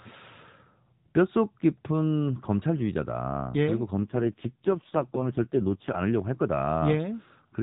뼛속 깊은 검찰주의자다. 예. 그리고 검찰의 직접 수사권을 절대 놓지 않으려고 할 거다. 예.